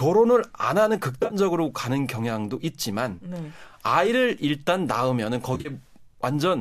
결혼을 안 하는 극단적으로 가는 경향도 있지만 네. 아이를 일단 낳으면은 거기에 완전